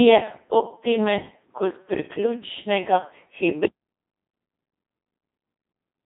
kie optime kot priključnega hibrida